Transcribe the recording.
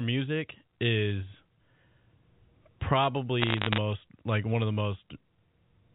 music, is probably the most like one of the most